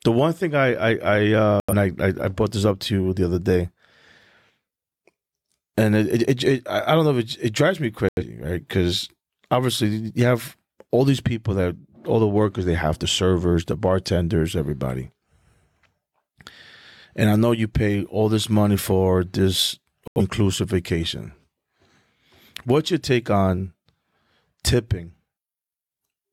the one thing I I, I uh, and I, I, I brought this up to you the other day, and it, it, it I don't know if it, it drives me crazy, right? Because obviously you have all these people that all the workers they have, the servers, the bartenders, everybody and I know you pay all this money for this inclusive vacation. What's your take on tipping